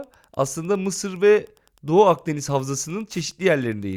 aslında Mısır ve Doğu Akdeniz havzasının çeşitli yerlerinde